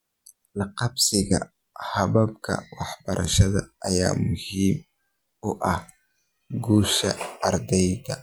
La qabsiga hababka waxbarida ayaa muhiim u ah guusha ardayga.